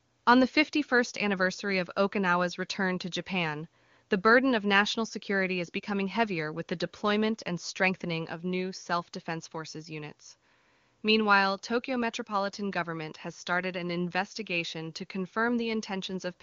On the 51st anniversary of Okinawa's return to Japan, the burden of national security is becoming heavier with the deployment and strengthening of new self defense forces units. Meanwhile, Tokyo Metropolitan Government has started an investigation to confirm the intentions of